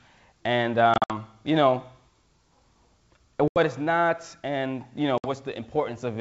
and um, you know what it's not, and you know what's the importance of